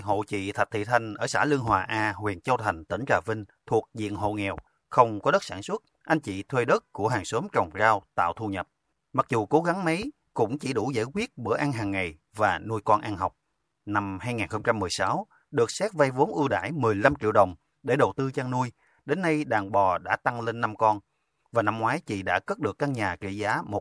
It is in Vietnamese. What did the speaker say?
hộ chị Thạch Thị Thanh ở xã Lương Hòa A, huyện Châu Thành, tỉnh Trà Vinh thuộc diện hộ nghèo, không có đất sản xuất. Anh chị thuê đất của hàng xóm trồng rau tạo thu nhập. Mặc dù cố gắng mấy, cũng chỉ đủ giải quyết bữa ăn hàng ngày và nuôi con ăn học. Năm 2016, được xét vay vốn ưu đãi 15 triệu đồng để đầu tư chăn nuôi. Đến nay, đàn bò đã tăng lên 5 con. Và năm ngoái, chị đã cất được căn nhà trị giá